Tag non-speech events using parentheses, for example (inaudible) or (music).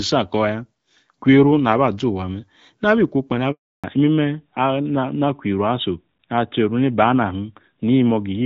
isi ako ya kwieru naba zufua me̱ Nabi ku naba mime (hesitation) na kwieru aso ka chicru ni bana hin ni imo̱ga